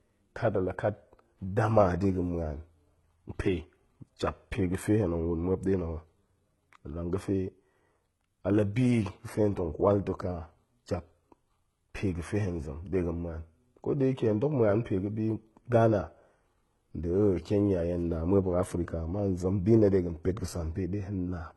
kat hen la kat dama de ga̱n ma̱an pe, jap pe ga̱ fe hen wun muop na̱ ho, hen rang ga̱ fe a la bi ga̱ fe hen tong kwal ta̱ ka pe ga̱ fe hen zem de ga̱n ma̱an. ko da ike, hen dok ma̱an pe ga̱ bi gana nda̱ kenya hen na muop n africa ama hen zem bi na̱ de ga̱n pet ga̱sampe ɗe hen na